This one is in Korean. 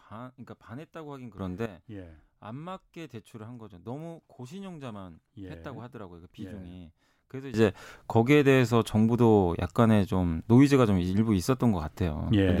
반, 그러니까 반했다고 하긴 그런데 예. 안 맞게 대출을 한 거죠. 너무 고신용자만 예. 했다고 하더라고요. 그 비중이. 예. 그래서 이제 거기에 대해서 정부도 약간의 좀 노이즈가 좀 일부 있었던 것 같아요. 예. 근데